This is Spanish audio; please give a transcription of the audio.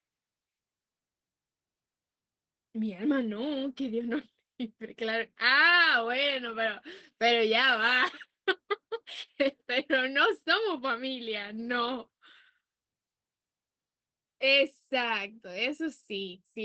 Mi alma no, que Dios no libre, claro. Ah, bueno, pero, pero ya va. Pero no somos familia, no. Exacto, eso sí,